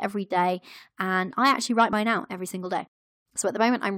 every day. And I actually write mine out every single day. So at the moment, I'm